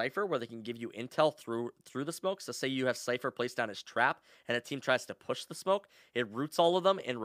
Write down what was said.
Cypher, where they can give you intel through through the smoke. So say you have Cypher placed down his trap and a team tries to push the smoke, it roots all of them and